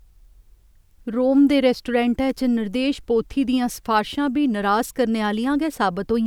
रोम दे रैस्टोरैंटै च निर्देश पोथी दियां सफारशां बी नरास करने आह्लियां गै साबत